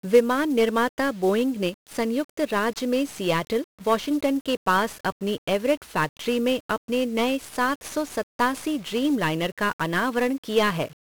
विमान निर्माता बोइंग ने संयुक्त राज्य में सीएटल, वॉशिंगटन के पास अपनी एवरेट फ़ैक्ट्री में अपने नए सात सौ सत्तासी ड्रीमलाइनर का अनावरण किया है।